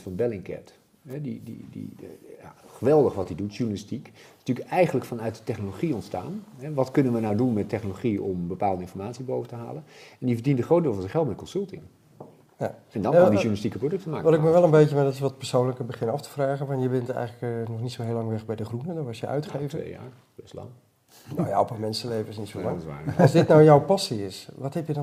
van Bellingcat. Die, die, die, geweldig wat hij doet, journalistiek. is natuurlijk eigenlijk vanuit de technologie ontstaan. Wat kunnen we nou doen met technologie om bepaalde informatie boven te halen? En die verdiende groot deel van zijn geld met consulting. Ja. En dan kan die journalistieke producten maken. Wat ik me wel een beetje met het wat persoonlijke begin af te vragen. Want je bent eigenlijk eh, nog niet zo heel lang weg bij De Groene. Dan was je uitgever. Ja, twee jaar, best lang. Nou ja, op mensenleven is niet zo lang. Als dit nou jouw passie is, wat heb je dan